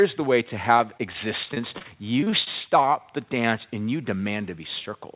the way to have existence. You stop the dance and you demand to be circled.